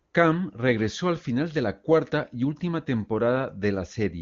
Cam regresó al final de la cuarta y última temporada de la serie.